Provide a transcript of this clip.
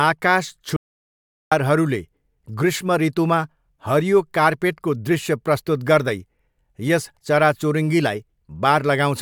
आकाश छुने देवदारहरूले ग्रीष्म ऋतुमा हरियो कार्पेटको दृश्य प्रस्तुत गर्दै यस चराचुरुङीलाई बार लगाउँछन्।